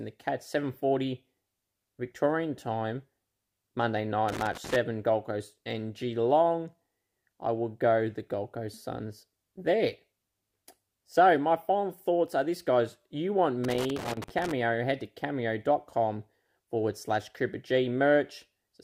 the Cats 7:40 Victorian time. Monday night, March 7, Gold Coast and Geelong. I will go the Gold Coast Suns there. So, my final thoughts are this, guys. You want me on Cameo, head to cameo.com forward slash Cribbit G merch. As